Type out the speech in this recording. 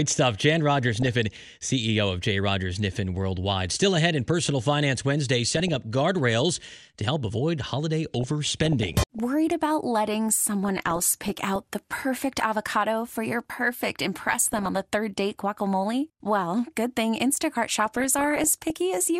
stuff. Jan Rogers Kniffen, CEO of J. Rogers Kniffen Worldwide. Still ahead in Personal Finance Wednesday, setting up guardrails to help avoid holiday overspending. Worried about letting someone else pick out the perfect avocado for your perfect impress them on the third date guacamole? Well, good thing Instacart shoppers are as picky as you